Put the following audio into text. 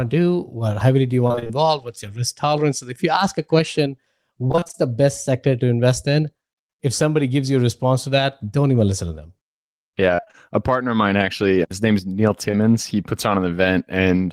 to do. What heavily do you want to involve? What's your risk tolerance? So if you ask a question, what's the best sector to invest in? If somebody gives you a response to that, don't even listen to them. Yeah. A partner of mine actually, his name's Neil Timmons. He puts on an event and